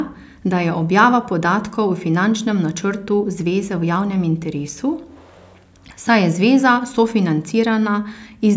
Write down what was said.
da je objava podatkov o finančnem načrtu zveze v javnem interesu, saj je zveza sofinancirana iz